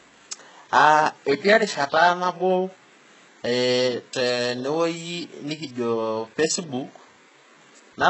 etii erishata naboo tenewueji najiitoo facebook naaloo